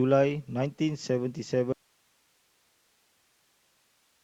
July nineteen seventy seven